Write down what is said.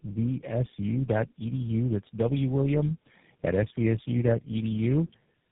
svsu.edu. That's W William at svsu.edu.